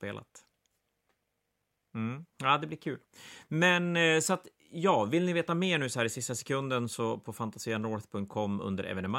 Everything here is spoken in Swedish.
spelat. Mm. Ja, det blir kul. Men eh, så att, ja, vill ni veta mer nu så här i sista sekunden så på fantasianorth.com under evenemang